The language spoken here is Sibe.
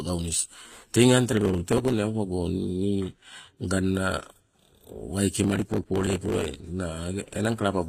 gaunis teng ang talipabilu. Tewago inne apabaluko nii nganna waikemali popo lepo enang kalapago